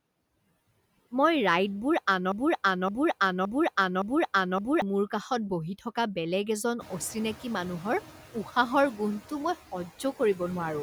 মই ৰাইডবোৰ আনৰ মোৰ কাষত বহি থকা বেলেগ এজন অচিনাকি মানুহৰ উশাহৰ গোন্ধটো মই সহ্য কৰিব নোৱাৰোঁ।